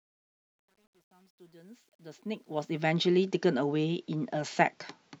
according to some students the snake was eventually taken away in a sack